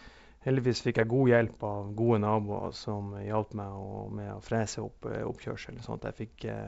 Heldigvis fikk jeg god hjelp av gode naboer som hjalp meg å med å frese opp oppkjørselen sånn at jeg fikk